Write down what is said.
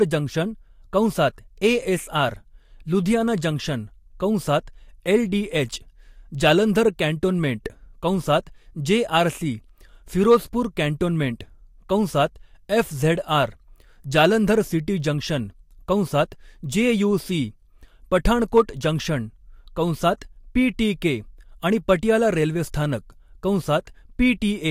junction कंसात ASR, Ludhiana junction कंसात LDH, Jalandhar cantonment कंसात जेआरसी, फिरोजपूर कॅन्टोन्मेंट कंसात एफझेडआर, जालंधर सिटी जंक्शन कंसात जेयूसी, पठाणकोट जंक्शन कंसात पीटीके आणि पटियाला रेल्वे स्थानक कंसात पीटीए